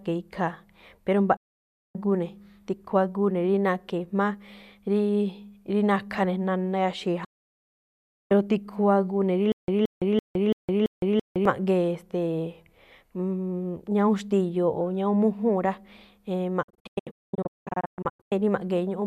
na̱ke̱e̱ ikhaa̱, pero mbaꞌa aguu ne̱, tikhu aguu ne̱ rí na̱ke̱e̱ jma̱á, ríí-rí nakha ne̱, nan- nayaxi̱i̱ pero tikhu aguu ne̱ rí ma̱ꞌgee̱, e̱ste̱e̱, ñawún xti̱yu̱u̱ꞌ o ñajún mújúu̱n rá, e̱e̱n maꞌthée̱n, ma̱ꞌñuu̱ khaa, maꞌthée̱n rí ma̱ꞌgee̱ ñúꞌún,